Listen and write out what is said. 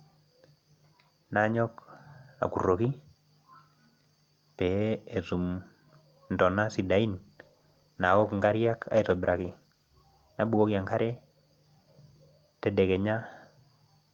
nanyok akuroki pee etum intona sidain naok inkariak aitobiraki, nabukoki enkare tedekenya,